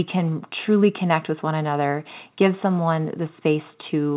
can truly connect with one another, give someone the space to